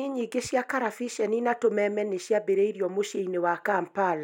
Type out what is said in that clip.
nyingĩ cia karabiceni na tũmeme nĩciambĩrĩirio mũciĩ-inĩ wa Kampala